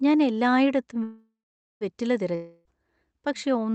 ഞാൻ എല്ലായിടത്തും വെറ്റില തിരഞ്ഞു, പക്ഷേ